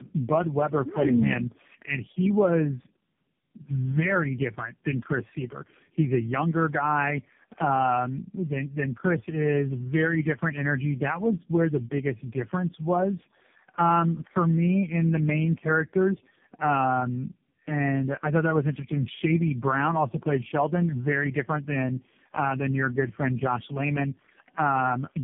Bud Weber played mm. him, and he was very different than Chris Sieber. He's a younger guy um, than than Chris is. Very different energy. That was where the biggest difference was um, for me in the main characters. Um, and I thought that was interesting. Shavey Brown also played Sheldon. Very different than uh, than your good friend Josh Lamon. Um,